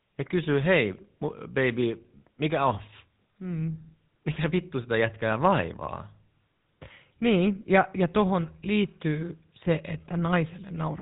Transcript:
ja kysyy, hei baby, mikä on? Hmm. Mikä vittu sitä jätkää vaivaa? Niin, ja, ja tuohon liittyy se, että naiselle naurataan